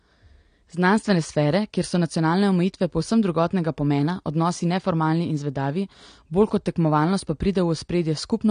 Znanstvene sfere, kjer so nacionalne omejitve povsem drugotnega pomena, odnosi neformalni in zvedavi, bolj kot tekmovalnost pa pride v ospredje skupno